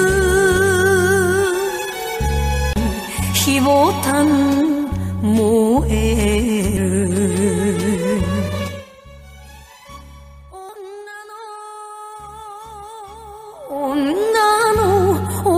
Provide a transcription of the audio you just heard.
火ボタン燃える女の女の